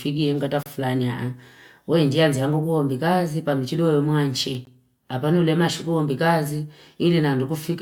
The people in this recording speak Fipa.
yengata fulani haa. Wenjianzi hangu humbi kazi panuchiluwe mwanchi. Hapa nulema shuku humbi kazi. Ili nangufikia